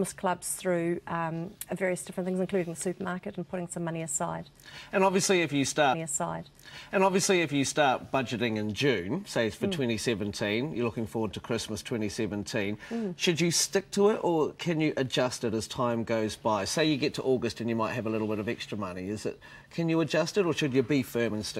clubs through um, various different things, including the supermarket, and putting some money aside. And obviously, if you start budgeting in June, say for mm. 2017, you're looking forward to Christmas 2017. Mm. Should you stick to it, or can you adjust it as time goes? by? Say you get to August and you might have a little bit of extra money. Is it? Can you adjust it, or should you be firm and stick